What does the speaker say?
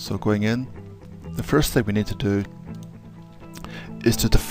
So going in, the first thing we need to do is to